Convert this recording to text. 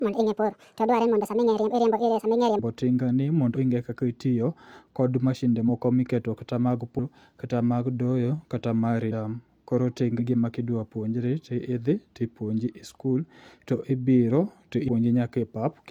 mond ing'ee pur. Todware mond saming'e riembo tingani mond ing'e kaka itiyo kod mashinde moko miketo kata moko mag kata mag doyo kata mar cham koro tinga gima kidwa puonjri tiidhi tipuonji e skul toibiro tipuonji nyaka e pap.